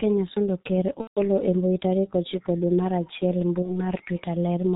Kenya sundo ker Opollo e mbui tarik ochiko dwe mar achiel ,mbui mar twitter ler